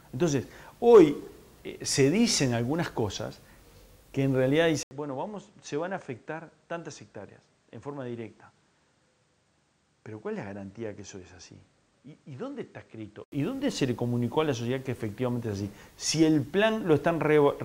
Entonces, hoy eh, se dicen algunas cosas que en realidad dice, bueno, vamos, se van a afectar tantas hectáreas en forma directa. Pero ¿cuál es la garantía que eso es así? ¿Y, dónde está escrito? ¿Y dónde se le comunicó a la sociedad que efectivamente es así? Si el plan lo están